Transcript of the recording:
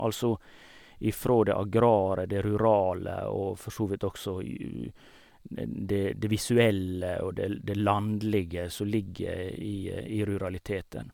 Altså ifra det agrare, det rurale og forsåvidt også det det visuelle og det l det landlige som ligger i i ruraliteten.